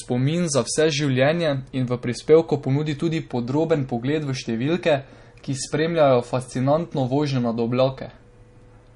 spomin za vse življenje in v prispevku ponudi tudi podroben pogled v številke, ki spremljajo fascinantno vožnjo nad oblake.